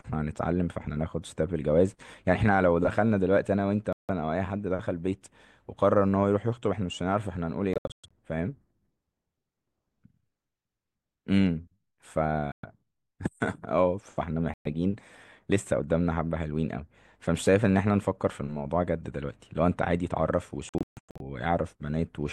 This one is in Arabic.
فاحنا هنتعلم فاحنا ناخد ستاب الجواز يعني احنا لو دخلنا دلوقتي انا وانت مثلا او اي حد دخل بيت وقرر ان هو يروح يخطب احنا مش هنعرف احنا هنقول ايه اصلا فاهم امم ف اه فاحنا محتاجين لسه قدامنا حبة حلوين قوي فمش شايف ان احنا نفكر في الموضوع جد دلوقتي لو انت عادي اتعرف وشوف واعرف بنات